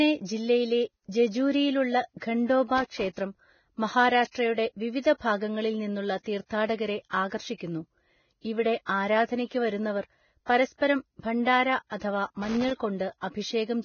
ജില്ലയിലെ ജെജൂരിയിലുള്ള ഖണ്ഡോബാ ക്ഷേത്രം മഹാരാഷ്ട്രയുടെ വിവിധ ഭാഗങ്ങളിൽ നിന്നുള്ള തീർത്ഥാടകരെ ആകർഷിക്കുന്നു; ഇവിടെ ആരാധനയ്ക്ക് വരുന്നവർ പരസ്പരം ഭണ്ഡാര അഥവാ മഞ്ഞൾ കൊണ്ട് അഭിഷേകം